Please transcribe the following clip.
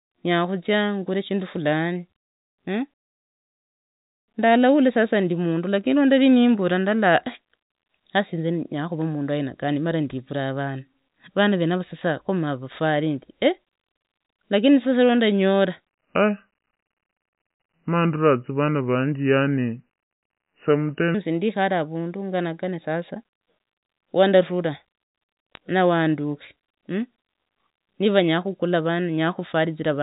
Nyakuzia nyuri shindu fulani ndalukuli sasa ndi mundu lakini rwandali nimbula ndala ni havi inze nyakuva mundu wa ama aina gani mara ndivura vana sasa vana vanava mava fwaro ndi lakini sasa rwa ndanyora irindoraza vana vanya sometimes ndikura avundu nganagune sasa wandutura navanduki niva nyokugula vana nyakufarizika